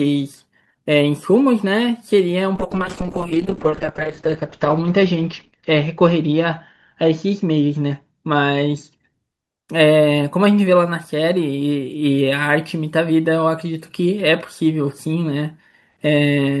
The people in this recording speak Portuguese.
esses é, insumos, né, seria um pouco mais concorrido por estar perto da capital. Muita gente é, recorreria a esses meios, né? Mas. É, como a gente vê lá na série, e, e a arte imita a vida, eu acredito que é possível, sim, né? É,